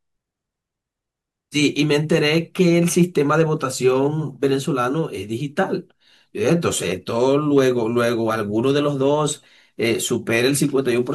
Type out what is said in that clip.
Sí, y me enteré que el sistema de votación venezolano es digital. Eh, Entonces, esto luego, luego alguno de los dos eh, supera el 51%